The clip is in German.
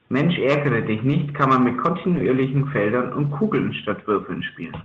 Mensch-ärgere-dich-nicht kann man mit kontinuierlichen Feldern und Kugeln statt Würfeln spielen.